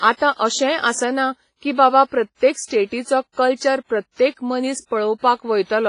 आतां अशेंय आसना की बाबा प्रत्येक स्टेटीचो कल्चर प्रत्येक मनीस पळोवपाक वयतलो.